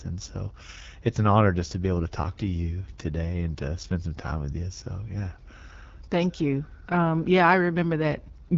and so it's an honor just to be able to talk to you today and to spend some time with you. So yeah, thank you. Um, yeah, I remember that